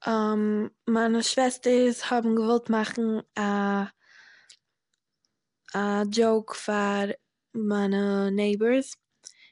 מיינע שוועסטערס האבן געוואלט מאכן א- א דזשאוק פאר מיינע נעיבארס,